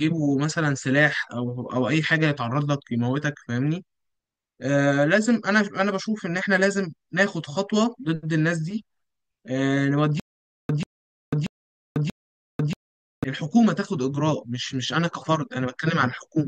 بجيبه مثلا سلاح او او اي حاجه يتعرض لك يموتك فاهمني آه لازم انا انا بشوف ان احنا لازم ناخد خطوه ضد الناس دي آه نوديهم الحكومه تاخد اجراء مش مش انا كفرد انا بتكلم عن الحكومه